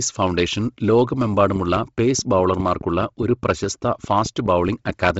Foundation ലോകമെമ്പാടുമുള്ള pace ബൗളർമാർക്കുള്ള ഒരു പ്രശസ്ത ഫാസ്റ്റ് ബൗളിംഗ് അക്കാദമിയാണ്.